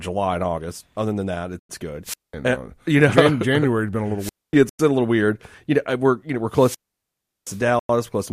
July and August. Other than that, it's good. And, you know, Jan- January's been a little Yeah, it's a little weird. You know, we're you know we're Dallas, close to